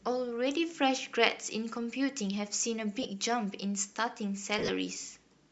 already fresh grads in computing have seen a big jump in starting salaries